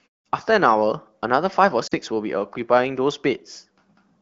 after an hour another five or six will be occupying those beds